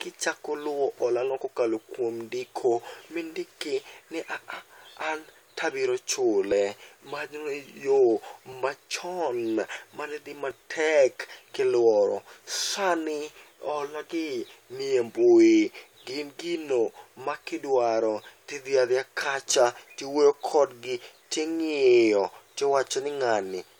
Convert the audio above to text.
ikichako luwo hola no kokalo kuom ndiko mindiki ni "aaha an tabiro chule." Mane yo machon manedhi matek kilworo. Sani hola gi nie mbui, gin gino ma kidwaro tidhi adhiya kacha tiwuoyo kjodgi, tiwacho nin ng'ani